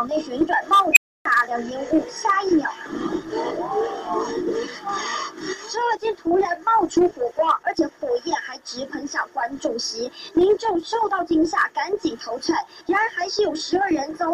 内旋转，冒大量烟雾。下一秒，车前突然冒出火光，而且。喷向观众席，民众受到惊吓，赶紧逃窜。然而，还是有十二人遭